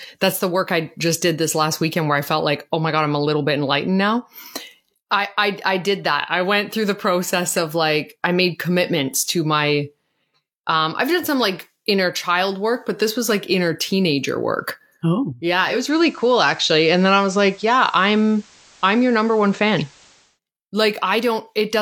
that's the work i just did this last weekend where i felt like oh my god i'm a little bit enlightened now i i, I did that i went through the process of like i made commitments to my um i've done some like inner child work but this was like inner teenager work oh yeah it was really cool actually and then i was like yeah i'm i'm your number one fan like i don't it